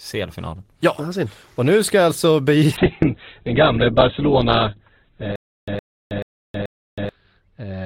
CL-finalen. Ja, och nu ska alltså Beirin, den gamle Barcelona eh, Eh, har